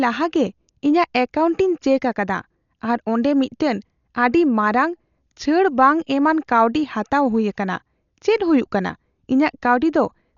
ᱞᱟᱦᱟᱜᱮ ᱤᱧᱟᱜ ᱮᱠᱟᱣᱩᱱᱴᱤᱧ ᱪᱮᱠ ᱟᱠᱟᱫᱟ ᱟᱨ ᱚᱸᱰᱮ ᱢᱤᱫᱴᱟᱝ ᱟᱹᱰᱤ ᱢᱟᱨᱟᱝ , ᱪᱷᱟᱹᱲ ᱵᱟᱝ ᱮᱢᱟᱱ ᱠᱟᱣᱰᱤ ᱦᱟᱛᱟᱣ ᱦᱩᱭ ᱟᱠᱟᱱᱟ ᱾ ᱪᱮᱫ ᱦᱩᱭᱩᱜ ᱠᱟᱱᱟ ? ᱤᱧᱟᱜ ᱠᱟᱹᱣᱰᱤ ᱫᱚ